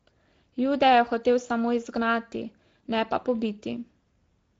Jude je hotel samo izgnati, ne pa pobiti.